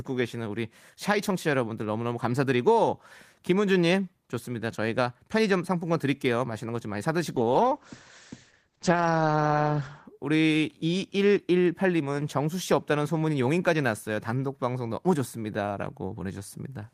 듣고 계시는 우리 샤이 청취자 여러분들 너무너무 감사드리고 김은주님 좋습니다. 저희가 편의점 상품권 드릴게요. 맛있는 것 좀 많이 사드시고 자 우리 2118님은 정수 씨 없다는 소문이 용인까지 났어요. 단독 방송 너무 좋습니다라고 보내주셨습니다.